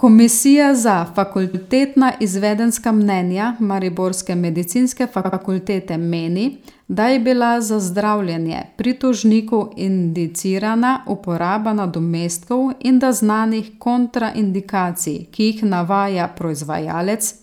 Komisija za fakultetna izvedenska mnenja mariborske medicinske fakultete meni, da je bila za zdravljenje pri tožniku indicirana uporaba nadomestkov in da znanih kontraindikacij, ki jih navaja proizvajalec,